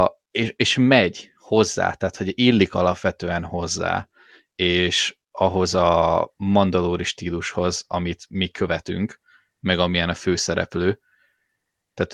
és, és megy, hozzá, tehát hogy illik alapvetően hozzá, és ahhoz a mandalóri stílushoz, amit mi követünk, meg amilyen a főszereplő. Tehát